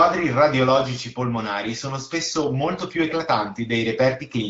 quadri radiologici polmonari sono spesso molto più eclatanti dei reperti